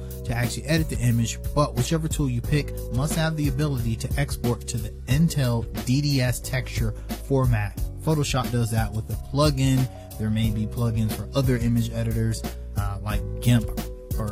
to actually edit the image, but whichever tool you pick must have the ability to export to the Intel DDS texture format. Photoshop does that with a plugin. There may be plugins for other image editors uh, like GIMP or